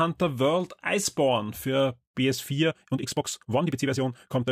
Hunter World Iceborne für PS4 und Xbox One. Die PC-Version kommt da